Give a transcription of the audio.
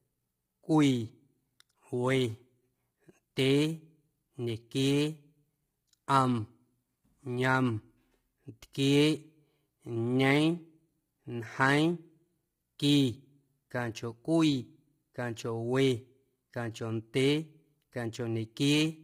cwii, we, ndyee, ñequiee, ꞌom, yom, ntquieeꞌ, ñeeⁿ, ñjeeⁿ, qui, canchoꞌcwii, canchoꞌwe, canchoꞌndyee, canchoꞌ ñequiee,